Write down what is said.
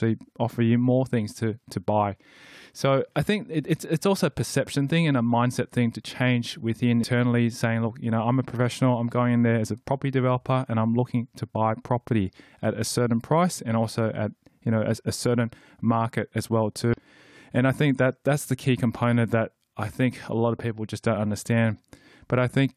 offer you more things to, to buy. So I think it, it's, it's also a perception thing and a mindset thing to change within internally saying, look, you know, I'm a professional, I'm going in there as a property developer and I'm looking to buy property at a certain price and also at, you know, a certain market as well too. And I think that that's the key component that I think a lot of people just don't understand. But I think